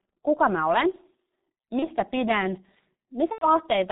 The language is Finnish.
kuka mä olen, mistä pidän, mitä vaatteita